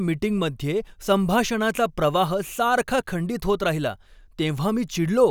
मीटिंगमध्ये संभाषणाचा प्रवाह सारखा खंडित होत राहिला तेव्हा मी चिडलो.